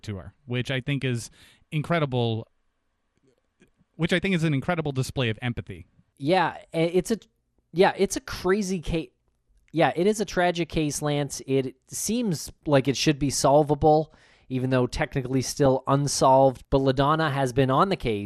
to her, which I think is incredible, which I think is an incredible display of empathy. Yeah, it's a yeah, it's a crazy case. Yeah, it is a tragic case, Lance. It seems like it should be solvable, even though technically still unsolved. But LaDonna has been on the case,